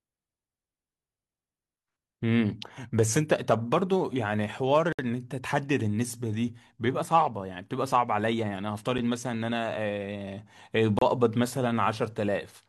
امم بس انت طب برضو يعني حوار ان انت تحدد النسبة دي بيبقى صعبة يعني بتبقى صعب عليا يعني هفترض مثلا ان انا آه، آه، بقبض مثلا 10000